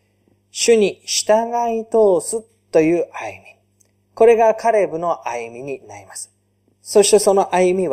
主に従い通すという歩み。これがカレブの歩みになります。そしてその歩み